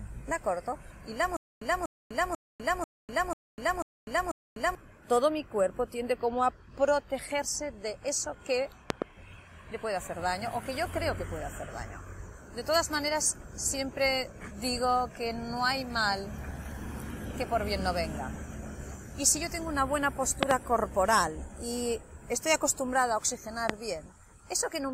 la corto y la todo mi cuerpo tiende como a protegerse de eso que le puede hacer daño o que yo creo que puede hacer daño. De todas maneras, siempre digo que no hay mal que por bien no venga. Y si yo tengo una buena postura corporal y estoy acostumbrada a oxigenar bien, eso que en un